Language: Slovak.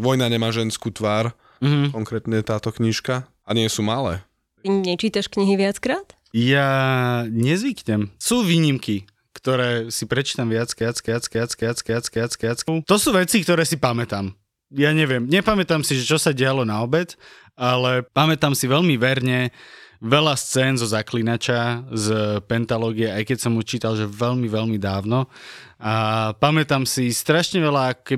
Vojna nemá ženskú tvár, mm-hmm. konkrétne táto knižka. A nie sú malé. Nečítaš knihy viackrát? Ja nezvyknem. Sú výnimky ktoré si prečítam viackrát, To sú veci, ktoré si pamätám. Ja neviem, nepamätám si, že čo sa dialo na obed, ale pamätám si veľmi verne veľa scén zo Zaklinača, z Pentalógie, aj keď som učítal, že veľmi, veľmi dávno. A pamätám si strašne veľa